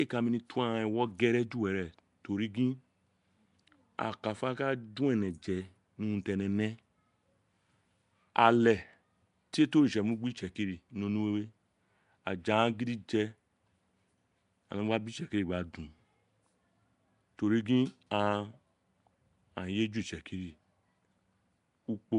ee ka nemi to aghan ewo ju were to ri gla a ka fe ka dun ene je ni urun ti ene ne ale tie ti oritse mu gbi ene mu gbi itsekiri ni onuwewe aja gheen gidije aghaan me gha bo itsekiri gba dun to ri gin aghan aghan yeju itsekiri ukpo